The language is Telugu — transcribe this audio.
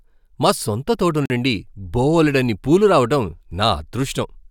మా సొంత తోట నుండి బోలెడన్ని పూలు రావడం నా అదృష్టం.